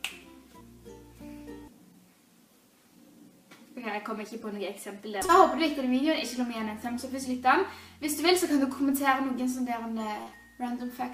Jeg kommer ikke på noe eksempel der. Så jeg håper du likte den videoen. Ikke glem igjen en thumbs up hvis du likte den. Hvis du vil, så kan du kommentere noen sånne eh, random facts